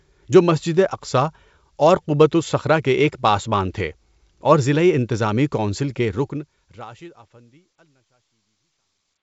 جو مسجد اقصٰی اور قبۃ الصخرہ کے ایک پاسبان تھے اور ضلعی انتظامی کونسل کے رکن راشد افندی النشاشیبی بھی شامل ہیں۔